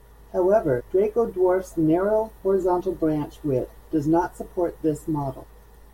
However, Draco Dwarf's narrow horizontal branch width does not support this model.